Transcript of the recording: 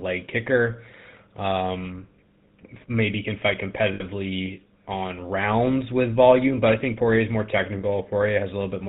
leg kicker. Um, maybe can fight competitively on rounds with volume, but I think Poirier is more technical. Poirier has a little bit more